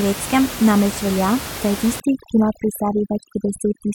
Švedskem namreč velja, da je tisti, ki ima pri sebi več kot deset